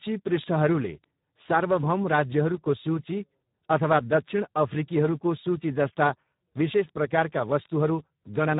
पृष्ठहरूले सार्वभौम राज्यहरूको सूची अथवा दक्षिण अफ्रिकीहरूको सूचीजस्ता विशेष प्रकारका वस्तुहरू गणना